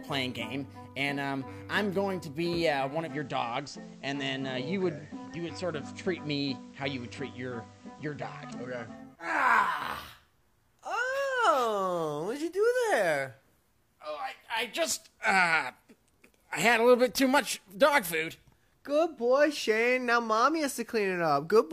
role-playing game, and um, I'm going to be uh, one of your dogs, and then uh, you would you would sort of treat me how you would treat your your dog. Okay. Ah! I just, uh, I had a little bit too much dog food. Good boy, Shane. Now mommy has to clean it up. Good